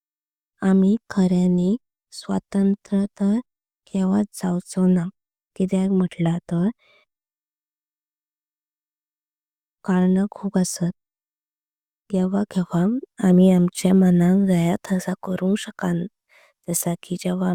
आमी खर्यानी स्वतंत्र तार केवाच जावचो ना कितेक। म्हटला तार कारणा खूप असात केव्हा केव्हा आमी। आमच्या मनाक जया तशा करुंक शकणो जसा की। जेव्हा